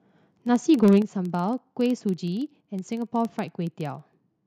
Nasi Goreng Sambal Kuih Suji and Singapore Fried Kway Tiao